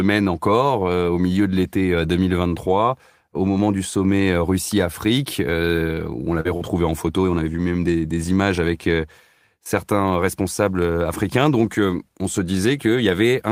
semaines encore, euh, au milieu de l'été 2023, euh, au moment du sommet Russie-Afrique, où on l'avait retrouvé en photo et on avait vu même des, images avec certains responsables africains. Donc on se disait qu'il y avait un